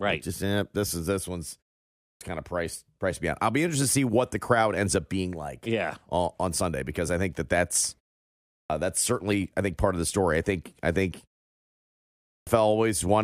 Right. Like, just this is this one's kind of priced priced beyond. I'll be interested to see what the crowd ends up being like. Yeah. On, on Sunday because I think that that's that's certainly I think part of the story. I think I think NFL always wanted